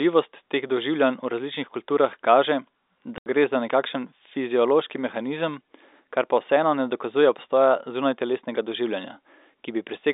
Ponovljivost teh doživljanj v različnih kulturah kaže, gre za nekakšen fiziološki mehanizem, kar pa vseeno ne dokazuje obstoja zunajtelesnega doživljanja, ki bi presegalo